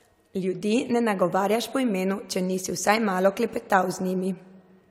Ljudi ne nagovarjaš po imenu, če nisi vsaj malo klepetal z njimi.